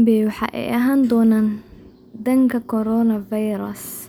dambeeyay waxa ay ahaan doonaan dhanka coronavirus.